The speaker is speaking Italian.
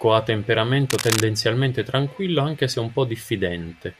ha temperamento tendenzialmente tranquillo anche se un po' diffidente.